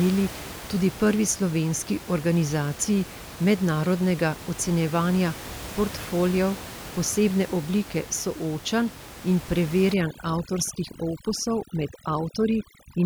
tudi prvi slovenski organizaciji mednarodnega Ocenjevanja portfoliev, posebne oblike soočanj in preverjanj avtorskih opusov med avtorji